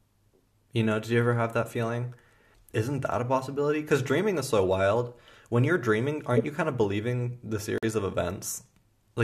You know, did you ever have that feeling? Isn't that a possibility? Because dreaming is so wild. When you're dreaming, aren't you kind of believing the series of events?